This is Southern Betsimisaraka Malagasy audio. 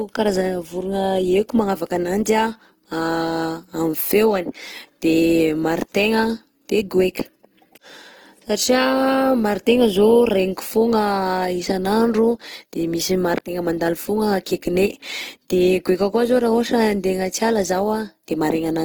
karazagna vorogna haiko magnavaka ananjy anh am'feoany: de maritaigna de goaika, satria maritaigna zao regniko foagna isan'andro de misy maritaigna mandalo foagna akaikinay de goaika koa izao raha ohatra andeha agnaty ala zao anh de maharegny